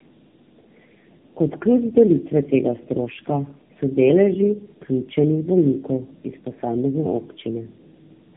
Kot ključ delitve tega stroška so deleži vključenih bolnikov iz posamezne občine.